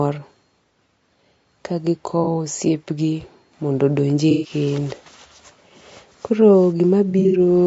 kagikowo osiep gi mondo odonj kend. Koro gima biro